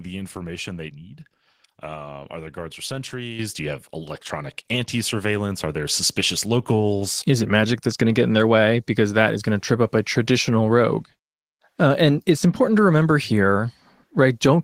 the information they need? Uh, are there guards or sentries? Do you have electronic anti surveillance? Are there suspicious locals? Is it magic that's going to get in their way? Because that is going to trip up a traditional rogue. Uh, and it's important to remember here right? Don't